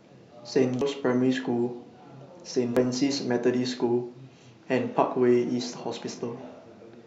Saint Gabriel's Primary School Saint Francis Methodist School and Parkway East